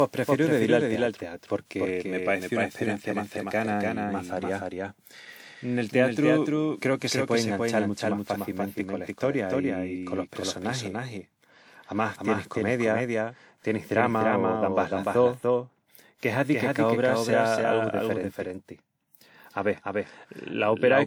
Pos prefieru de dil al teatru, porque me paeci una esperencia más cercana i más variá. Nel teatru, creu que se puei enganchal muchu más facimenti cola estoria i colos pressonagis... Amás tienis comedia, tienis drama o dambas las dos... que hazi que ca obra sea algu deferenti. Ave... la